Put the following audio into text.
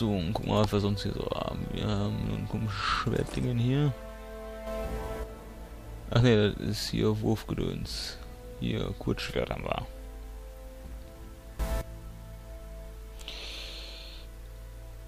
Rüstung. Guck mal, was wir sonst hier so haben. Wir haben so ein komisches Schwertdingen hier. Ach ne, das ist hier Wurfgedöns. Hier, Kurzschwert haben wir.